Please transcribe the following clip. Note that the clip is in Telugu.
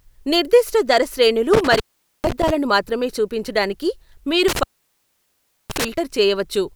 నిర్దిష్ట ధర శ్రేణులు కళ్లద్దాలను మాత్రమే చూపించడానికి మీరు ఫిల్టర్ చేయవచ్చు.